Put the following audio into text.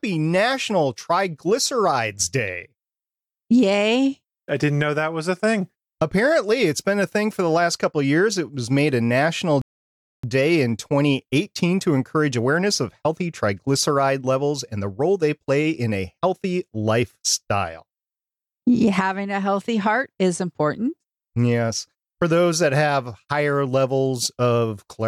National Triglycerides Day. Yay. I didn't know that was a thing. Apparently, it's been a thing for the last couple of years. It was made a national day in 2018 to encourage awareness of healthy triglyceride levels and the role they play in a healthy lifestyle. Having a healthy heart is important. Yes for those that have higher levels of